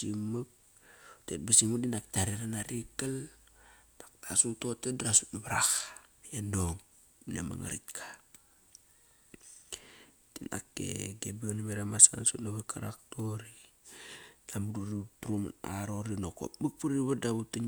simak utet ba simak dinak kiare ranari kal. Dap ta sut toqote dara sut na var aqa, e nong mani ama nga ratka Dinak ke Gebbi qana me eremas ansut navat karak toqori. Durang buri trumat naqa roqori nokop mak par ivat dap uten